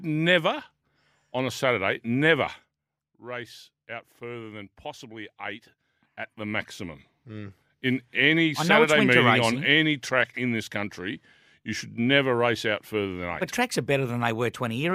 never on a Saturday never race out further than possibly eight at the maximum. Mm. In any Saturday meeting on any track in this country, you should never race out further than eight. But tracks are better than they were 20 years